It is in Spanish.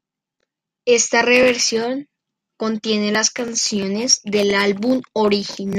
Esta reversión, contiene las canciones del álbum original.